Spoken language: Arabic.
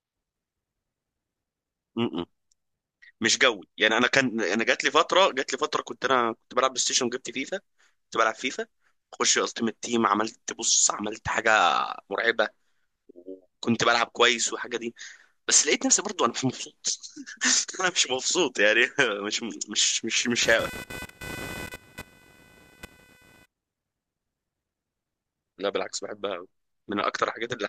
م -م. مش جوي يعني انا كان انا جات لي فتره جات لي فتره كنت انا كنت بلعب بلاي ستيشن جبت فيفا كنت بلعب فيفا اخش التيمت تيم عملت بص عملت حاجه مرعبه وكنت بلعب كويس والحاجه دي بس لقيت نفسي برضو انا مش مبسوط انا مش مبسوط يعني مش مش مش مش لا بالعكس بحبها أوي. من اكتر الحاجات اللي